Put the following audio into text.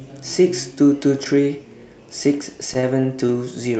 six two two three six seven two Zero